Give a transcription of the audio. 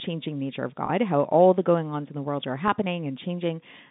unchanging nature of God, how all the going ons in the world are happening and changing